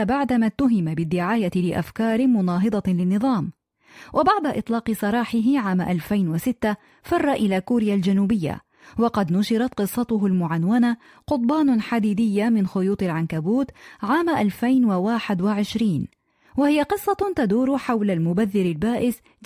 بعدما اتهم بالدعاية لأفكار مناهضة للنظام وبعد إطلاق سراحه عام 2006 فر إلى كوريا الجنوبية وقد نشرت قصته المعنونة قضبان حديدية من خيوط العنكبوت عام 2021 وهي قصة تدور حول المبذر البائس